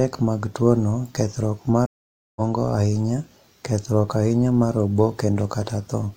mag tuo no, kethruok mar obwongo ahinya, kethruok ahinya mar obo kendo kata tho